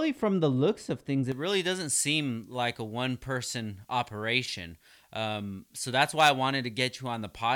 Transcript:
from the looks of things, it really doesn't seem like a one person operation. Um, so that's why I wanted to get you on the